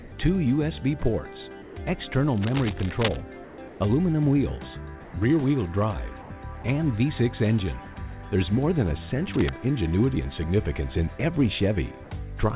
two USB ports, external memory control, aluminum wheels, rear-wheel drive, and V6 engine. There's more than a century of ingenuity and significance in every Chevy.